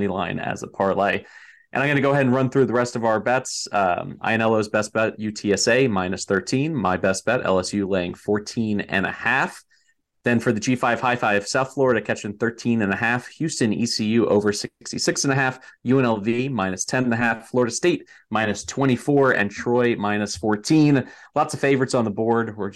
line as a parlay. And I'm going to go ahead and run through the rest of our bets. Um, Ianniello's best bet UTSA minus thirteen. My best bet LSU laying 14 and a half. Then for the G5 high five, South Florida catching 13 and a half, Houston ECU over 66 and a half, UNLV minus 10 and a half, Florida State minus 24, and Troy minus 14. Lots of favorites on the board. We're